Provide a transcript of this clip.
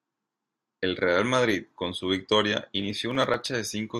El Real Madrid, con su victoria, inició una racha de cinco